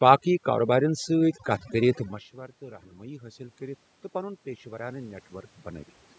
باقٕے کارٕبٲرٮ۪ن سۭتۍ کتھ کٔرِتھ، مَشوَرٕ تہٕ رہنُمٲیی حٲصِل کٔرِتھ، تہٕ پنُن پیٚشہٕ وَرانہٕ نٮ۪ٹ ؤرک بنٲوتھ۔